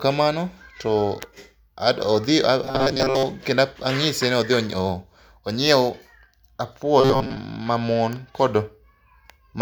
kamano, to ang'ise ni odhi onyiew apuoyo mamon kod